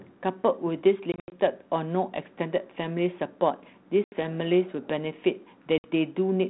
coupled with this limited or no extended family support these families would benefit that they do need